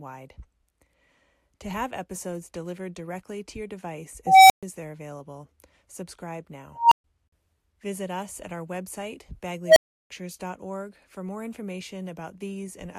To have episodes delivered directly to your device as they're available, subscribe now. Visit us at our website, bagleywrightlectures.org, for more information about these and